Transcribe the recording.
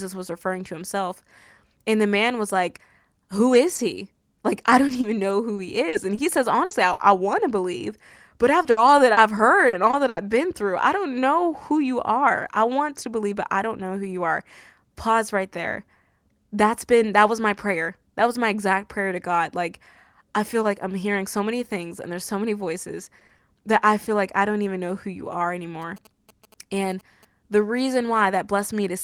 was referring to himself. And the man was like, who is he? Like, I don't even know who he is. And he says, honestly, I, I want to believe, but after all that I've heard and all that I've been through, I don't know who you are. I want to believe, but I don't know who you are. Pause right there. That's been, that was my prayer. That was my exact prayer to God. Like, I feel like I'm hearing so many things and there's so many voices that I feel like I don't even know who you are anymore. And the reason why that blessed me to